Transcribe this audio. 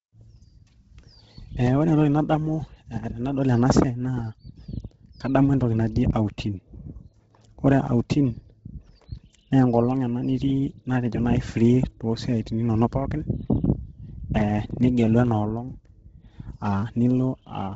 Eee ore entoki nadamu tenadol ena siaai naa kadamu entoki naji outing kore outing naa enkolong ena nitii matejo naaji ira free[cs toosiatin inonok pookin ee nigelu enoolong aa nilo aa